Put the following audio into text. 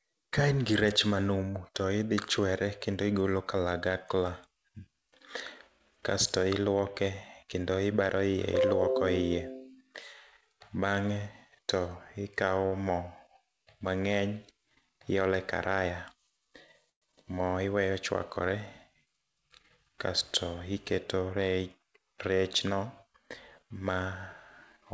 Kain gi rech manumu to idhi ichwere kendo igolo kalagakla kasto iluoke kendo ibaro iye iluoko iye bang'e to ikao mo mang'eny iole karaya. Mo iweyo chuakore kasto iketo rechno maowang'